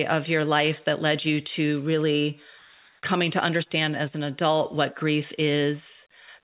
of your life that led you to really coming to understand as an adult what grief is